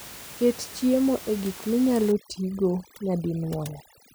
Ket chiemo e gik minyalo tigo nyadinwoya.